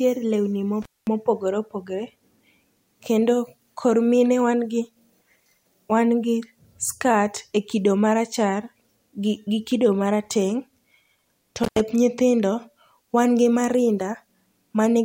lewni mopogore opogre kendo kor mine wangi skat e kido marachar gi kido marateng' to lep nyithindo wan gi marinda mangi